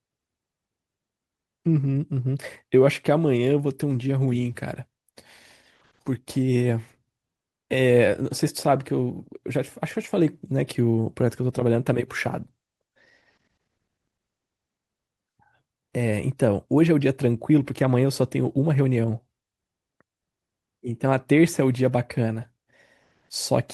Uhum, uhum. Eu acho que amanhã eu vou ter um dia ruim, cara. Porque, é, não sei se tu sabe que eu, eu já te- acho que eu te falei, né, que o projeto que eu tô trabalhando tá meio puxado. É, então, hoje é o dia tranquilo, porque amanhã eu só tenho uma reunião. Então a terça é o dia bacana. Só